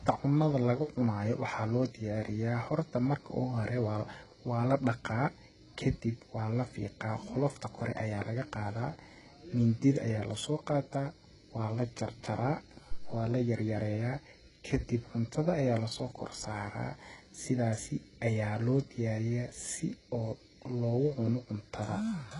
cunnada lagu cunaayo waxaa loo diyaariyaa horta marka u hore waa la dhaqaa kadib waa la fiiqaa ,qolofta kore ayaa laga qadaa ,mindida aya lasoo qataa ,waa la jarjaraa ,waa la yar yareeya ,kadib cuntada ayaa lasoo kor saraa ,sidaasi ayaa loo diyaariyaa si oo loogu cuno cuntada.